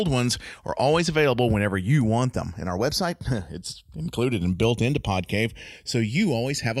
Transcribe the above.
ones, are always available whenever you want them. And our website, it's included and built into Podcave, so you always have a